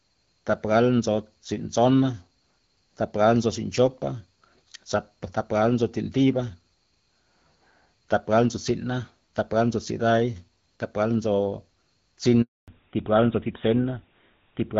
thap gal nzo tzin tsona thap gal nzo tzin chopa thap gal nzo tzin thiba thap gal nzo tzina' thap gal nzo tziday thap gal nzo tzi thap gal nzo thib zena thib